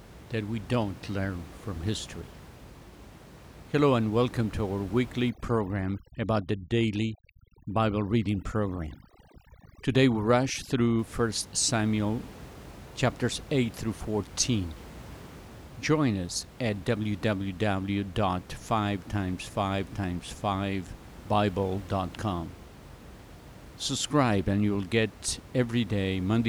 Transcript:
that we don't learn from history. Hello and welcome to our weekly program about the daily Bible reading program. Today we rush through 1 Samuel chapters 8 through 14. Join us at www.5x5x5bible.com. Subscribe and you'll get every day, Monday